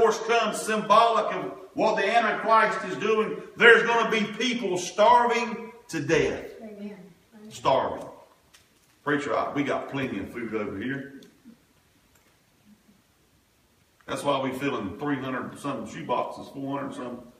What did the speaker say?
horse comes, symbolic of what the Antichrist is doing, there's going to be people starving to death. Amen. Starving. Preacher, right, we got plenty of food over here. That's why we filling 300 some shoe boxes, 400 some